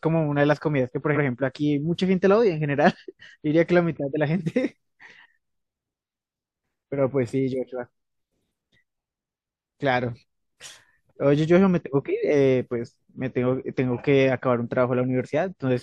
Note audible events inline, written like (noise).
como una de las comidas que, por ejemplo, aquí mucha gente la odia en general, (laughs) diría que la mitad de la gente, (laughs) pero pues sí, Joshua, claro. Oye, yo me tengo que ir, eh, pues me tengo, tengo que acabar un trabajo en la universidad. Entonces,